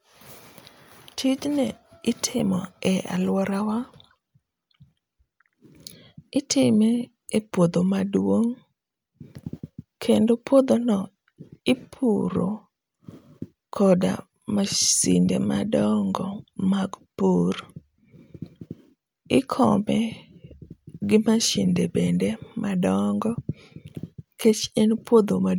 Tijni itimo e aluorawa, itime e puodho maduong' kendo puodhono ipuro koda masinde madongo mag pur. Ikome gi masinde bende madongo nikech en puodho